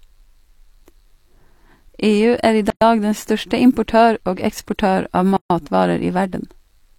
EU er i dag den største importør og eksportør av matvarer i verden.